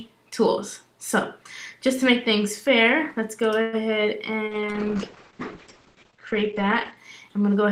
tools. So, just to make things fair, let's go ahead and create that I'm going to go